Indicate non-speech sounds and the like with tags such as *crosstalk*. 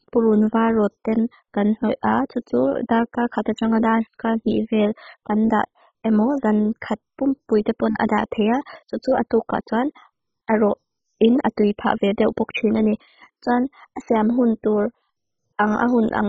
purun va roten kan hoia. So tu darkar kata tjanga darkar ni vel kan da emo, zan kat pum pui tepon ada tea. So tu a tuka tuan a *hesitation* ro in a tuipa vedew bok china ni. Tuan a syam hun tur, ang ahun ang